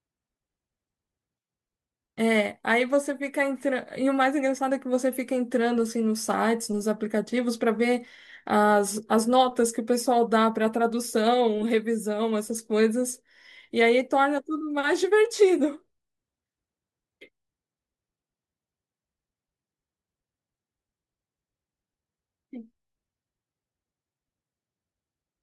É, aí você fica entrando. E o mais engraçado é que você fica entrando assim nos sites, nos aplicativos, para ver as, as notas que o pessoal dá para tradução, revisão, essas coisas. E aí torna tudo mais divertido.